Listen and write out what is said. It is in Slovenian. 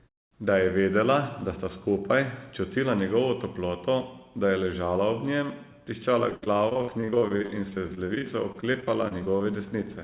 Da je vedela, da sta skupaj, čutila njegovo toploto, da je ležala ob njem, tiščala glavo k njegovi in se z levico oklepala njegove desnice.